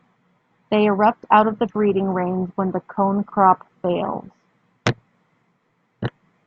They erupt out of the breeding range when the cone crop fails.